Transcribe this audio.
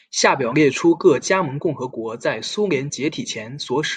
下表列出各加盟共和国在苏联解体前所使